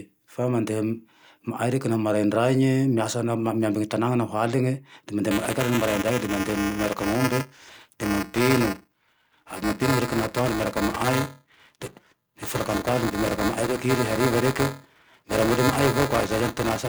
fa mandeha amaay agne reke naho maraindray miasa naho miambe tagnane naho haligne. Da amaay ka re maraendray le mandeha miarake agnombe, dia mampino. Avy mampino reke naho atoandro miarake amaay reke folakandro ka le miarake amaay reke, le hariva reke miara moly amaay avao ka. Zay zane tena asany